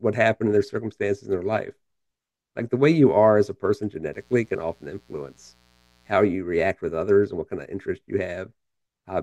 what happened in their circumstances in their life. Like the way you are as a person genetically can often influence how you react with others and what kind of interest you have, hobbies